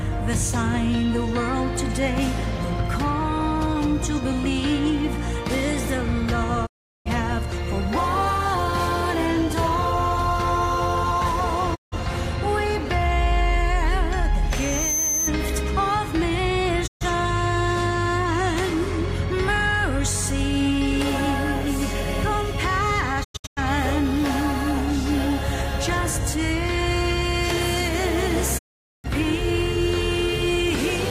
The sign the world today will come to believe is the love have for one.